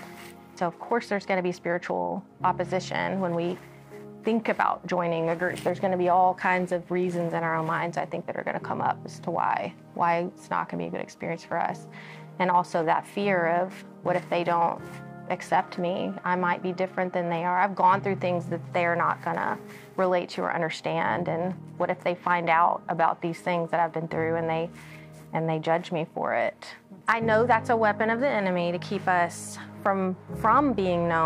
So, of course, there's gonna be spiritual opposition when we think about joining a group. There's going to be all kinds of reasons in our own minds, I think, that are going to come up as to why why it's not going to be a good experience for us, and also that fear of what if they don't accept me? I might be different than they are. I've gone through things that they're not going to relate to or understand, and what if they find out about these things that I've been through and they and they judge me for it? I know that's a weapon of the enemy to keep us from from being known